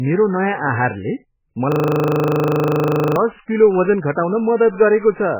मेरो नयाँ आहारले मलाई दस किलो वजन घटाउन मद्दत गरेको छ।